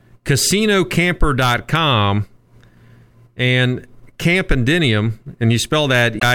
casinocamper.com, and Campendium, and you spell that I